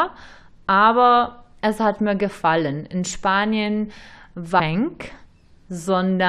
aber es hat mir gefallen. In Spanien waren streng, sondern